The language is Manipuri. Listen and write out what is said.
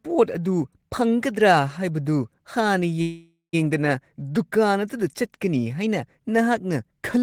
ꯄꯣꯠ ꯑꯗꯨ ꯐꯪꯒꯗ꯭ꯔꯥ ꯍꯥꯏꯕꯗꯨ ꯍꯥꯟꯅ ꯌꯦꯡꯗꯅ ꯗꯨꯀꯥꯟ ꯑꯗꯨꯗ ꯆꯠꯀꯅꯤ ꯍꯥꯏꯅ ꯅꯍꯥꯛꯅ